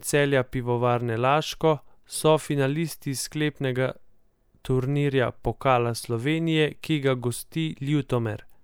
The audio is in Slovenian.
Celja Pivovarne Laško so finalisti sklepnega turnirja Pokala Slovenije, ki ga gosti Ljutomer.